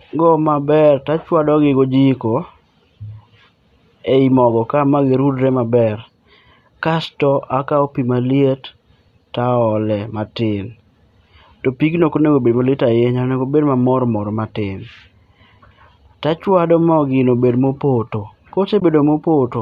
maber tachwado gi gojiko ei mogo ka ma girudre maber ,kasto akao pii maliet taole matin, topigno onego bed maliet ahinya, obed mamor mor matin tachwado nyaka gino obed mopoto, kosebedo mopoto